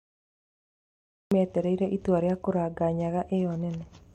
nĩmateteire itua rĩa kũraga nyaga ĩyo nene